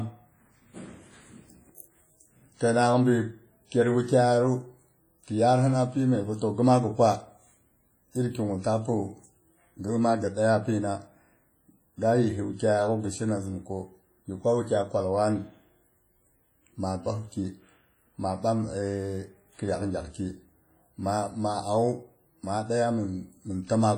kai nanghak bi kyaat wukyayatdu ti yaa hin api myeb bu to ghi ɗaya pina, ga yis wukyaiyakhu ghi she na zin ko ki kwa wukyai kwal wani ma boeh ki ma ɓam kiyak gyakki ma ma awu a ɗaya mhin tomma